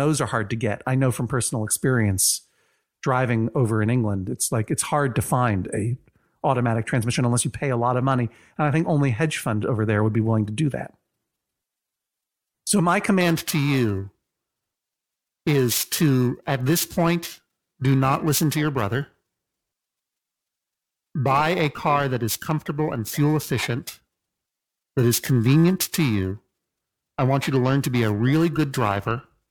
those are hard to get. I know from personal experience driving over in England, it's like it's hard to find a automatic transmission unless you pay a lot of money. And I think only hedge fund over there would be willing to do that. So my command to you is to, at this point, do not listen to your brother. Buy a car that is comfortable and fuel efficient, that is convenient to you, I want you to learn to be a really good driver.